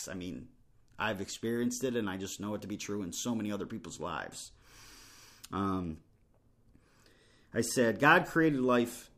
i mean i've experienced it and i just know it to be true in so many other people's lives um, I said, God created life